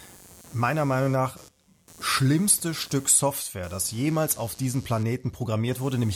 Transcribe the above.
meiner Meinung nach schlimmste Stück Software, das jemals auf diesem Planeten programmiert wurde, nämlich